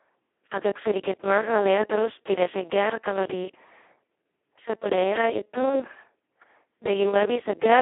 agak sedikit mahal ya terus tida segar kalo di sa pu daerah itu, daging babi segar,